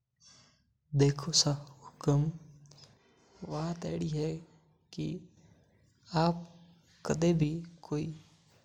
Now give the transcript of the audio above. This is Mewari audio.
देखो सा हुक्म बात एडी है कि आप कदे भी कोई